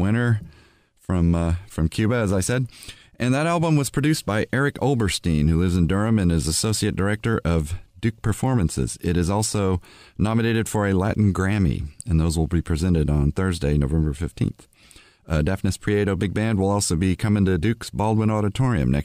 winner from, uh, from Cuba, as I said. And that album was produced by Eric Oberstein, who lives in Durham and is associate director of Duke Performances. It is also nominated for a Latin Grammy, and those will be presented on Thursday, November 15th. Uh, Dafnis Prieto Big Band will also be coming to Duke's Baldwin Auditorium